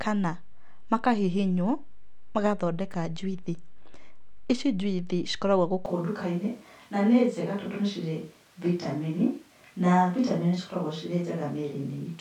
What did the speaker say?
kana makahihinywo magathondeka njuithi. Ici njuithi cikoragũo gũkũ nduka-inĩ, na nĩ njega tondũ nĩ cirĩ vitamini na vitamini cikoragũo cirĩ njega mĩrĩ-inĩ itũ